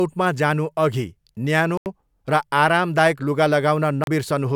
जानु अघि, न्यानो र आरामदायक लुगा लगाउन नबिर्सनुहोस्।